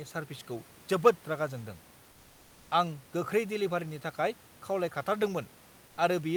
सारभिसखौ जोबोद रागा जोंदों। आं गोख्रै देलिभारिनि थाखाय खावलायखाथारदोंमोन आरो बेयो